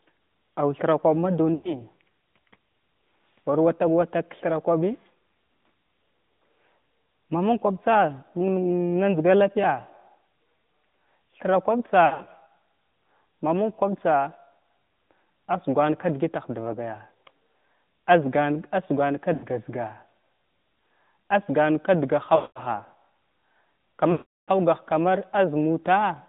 Aw thira kwab maduniya warwatag wa tag thira kwabi ma məng kwabtsa məng mən najzga lapiya thira kwabtsa ma məng karabtsa asgwan k-dəgətah davakaya azgan adgwan k-dəgata zəgala asgwan k-dəga hawgaha kamar hawgaha kamar az muta